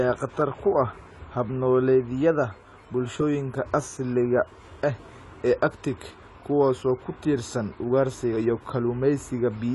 ayaa khatar ku ah hab-nololeedyada bulshooyinka asaliga ah ee Arctic kuwaas oo ku tiirsan ugaarsiga iyo kalluumeysiga